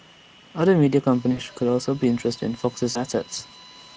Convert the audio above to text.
other media companies could also be interested in Fox's assets